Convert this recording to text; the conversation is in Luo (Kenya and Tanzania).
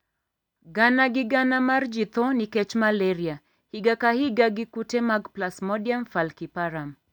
Gana gi gana mar ji tho nikech malaria higa ka higa gi kute mag Plasmodium falciparum